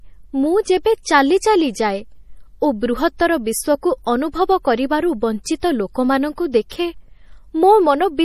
ମୁଁ ଯେବେ ଚାଲି ଚାଲି ଯାଏ ଓ ବୃହତ୍ତର ବିଶ୍ଵକୁ ଅନୁଭବ କରିବାରୁ ବଞ୍ଚିତ ଲୋକମାନଙ୍କୁ ଦେଖେ, ମୋ ମନ